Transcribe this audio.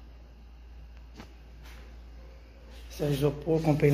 Esse é isopor, comprei na